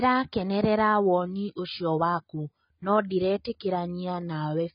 Nĩndĩrakenerera woni ũcio waku nũ ndĩretekanĩria nawe